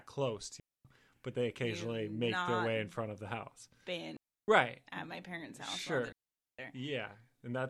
close to but they occasionally You've make their way in front of the house. Been right at my parents' house. Sure, the there. Yeah, and that's